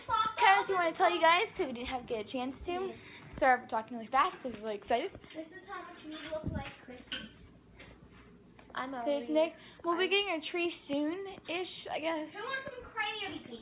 because we want to tell you guys because we didn't have get a chance to. Yeah. Sorry for talking really fast because we're really excited. This is how much we look like Christmas. I'm not. There's Nick. We'll be getting a tree soon-ish, I guess. Who want some crayon